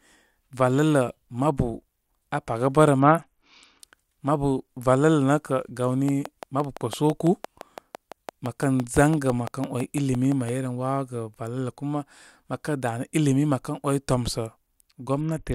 ralələ mabu aa pagə bərə ma. Mabu valələ nə kə gawni mabu kposoku. Mə kən langə mə kən way ilimi mə rey ren wawogə valələ. Kuma mə kə danə ilimi, məkən way tomsə gomnatirə.